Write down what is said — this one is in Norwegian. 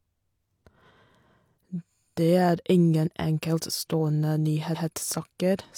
- Det er ingen enkeltstående nyhetssaker